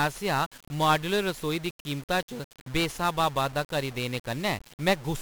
आसेआ माड्‌यूलर रसोई दी कीमता च बेस्हाबा बाद्धा करी देने कन्नै में